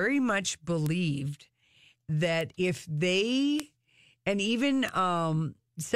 much believed that if they, and even um,